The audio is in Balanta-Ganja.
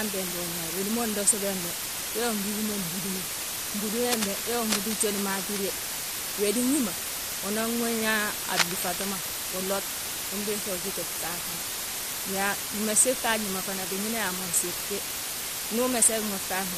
hambe be unyaa wi wédi ma ndosi bembe, wee wi ngi gí mo nbúni, nbúni wembe; Wee wi ungi bijód mo hatide, wédin wi ma, unan wi yaa a blúfat ma, ulot unbiiŧa wi giti fŧafñe. Yaa megesi fŧafñi ma fana bingina yaa mo nsibi de, ndu umeges mo fŧafñe